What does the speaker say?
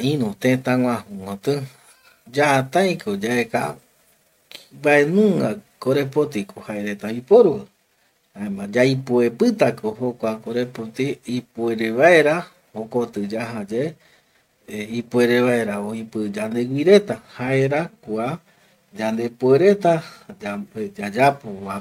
iru tëta guaju koti yataiko yaeka mbaenunga korepotiko jaereta oiporuva jaema yaipoepitako jokua korepoti ipuere vaera jokoti yaja yae ipuere vaera oipi yandegui reta jaera kua yandepuereta yayapova